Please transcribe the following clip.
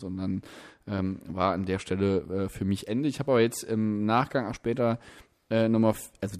Und dann ähm, war an der Stelle äh, für mich Ende. Ich habe aber jetzt im Nachgang auch später äh, nochmal, also